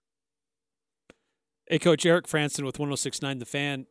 Hey, Coach Eric Franson with 1069 The Fan.